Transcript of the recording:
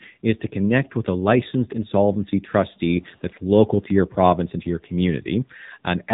is to connect with a licensed insolvency trustee that's local to your province and to your community. An